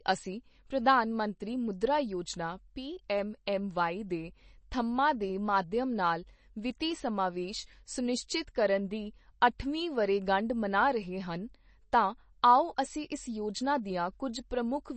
ਅਸੀਂ ਪ੍ਰਧਾਨ ਮੰਤਰੀ ਮੁਦ੍ਰਾ ਯੋਜਨਾ ਪੀਐੱਮਐੱਮਵਾਈ ਦੇ ਥੰਮ੍ਹਾਂ ਦੇ ਮਾਧਿਅਮ ਨਾਲ ਵਿੱਤੀ ਸਮਾਵੇਸ਼ ਸੁਨਿਸ਼ਚਿਤ ਕਰਨ ਦੀ ਅੱਠਵੀਂ ਵਰ੍ਹੇਗੰਢ ਮਨਾ ਰਹੇ ਹਨ, ਤਾਂ ਆਓ ਅਸੀਂ ਇਸ ਯੋਜਨਾ ਦੀਆਂ ਕੁੱਝ ਪ੍ਰਮੁੱਖ